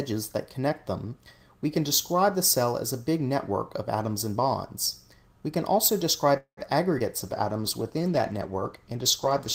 edges that connect them, we can describe the cell as a big network of atoms and bonds. We can also describe aggregates of atoms within that network and describe the